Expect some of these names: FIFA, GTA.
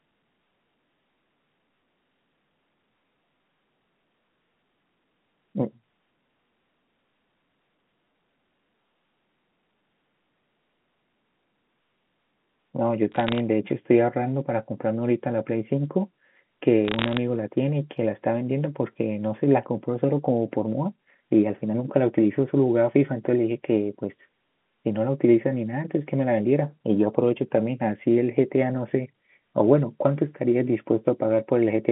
No, yo también, de hecho, estoy ahorrando para comprarme ahorita la Play 5 que un amigo la tiene y que la está vendiendo porque no se la compró solo como por moda y al final nunca la utilizó, solo jugaba FIFA, entonces le dije que pues si no la utiliza ni nada, entonces que me la vendiera. Y yo aprovecho también, así el GTA no sé, o bueno, ¿cuánto estarías dispuesto a pagar por el GTA?